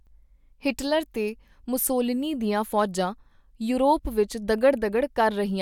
Hitler ਤੇ Mussolini ਦੀਆਂ ਫੌਜਾਂ ਯੋਰਪ ਵਿਚ ਦਗੜ ਦਗੜ ਕਰ ਰਹੀਆਂ